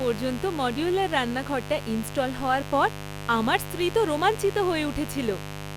পর্যন্ত মডিউলার রান্নাঘরটা ইন্স্টল হওয়ার পর আমার স্ত্রী তো রোমাঞ্চিত হয়ে উঠেছিল।